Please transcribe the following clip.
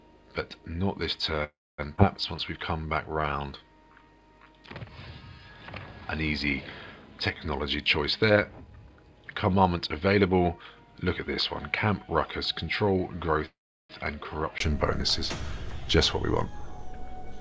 but not this turn, perhaps once we've come back round. An easy technology choice there. Commandment available, Look at this one. Camp Ruckus. Control, growth and corruption bonuses. Just what we want.